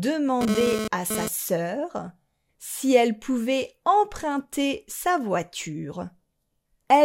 demandé à sa sœur si elle pouvait emprunter sa voiture.